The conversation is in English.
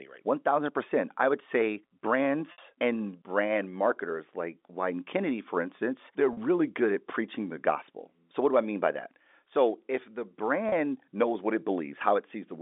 any right. One thousand percent. I would say brands and brand marketers like Wieden Kennedy, for instance, they're really good at preaching the gospel. So what do I mean by that? So if the brand knows what it believes, how it sees the